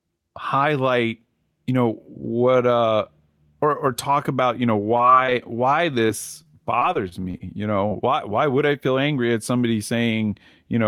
highlight, you know, what uh or or talk about, you know, why why this bothers me, you know. Why why would I feel angry at somebody saying, you